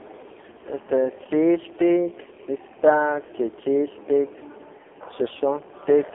Este tliltik, istak, chichiltik, xoxohtik,